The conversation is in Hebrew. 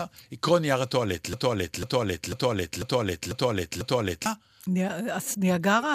עקרון נייר הטואלט. ה... ניאגרה?